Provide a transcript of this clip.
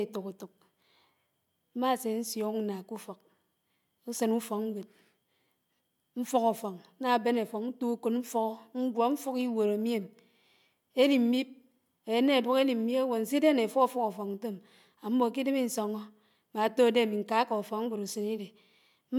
ètok étok mmásé ñsiúk m̃á k'úfók ùsén úfókñgwéd mfùhó áffóñ nwed, ñnàbèb áffóñ ñtó ùkód mfúhó ñgwó mfùk iwúód ámiém, eri mmib, éh énà èdúk éli mmib éwó ñsidé né àfúfúhó àffóñ ñtóm, ámmó k'idém ínsóñó mà àtódè àmi ñkàká ùfókñgwéd ùsènidé,